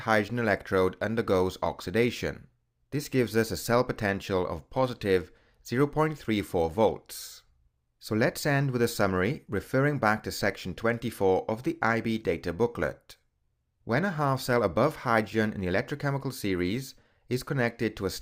hydrogen electrode undergoes oxidation. This gives us a cell potential of positive 0.34 volts. So let's end with a summary referring back to section 24 of the IB data booklet. When a half cell above hydrogen in the electrochemical series is connected to a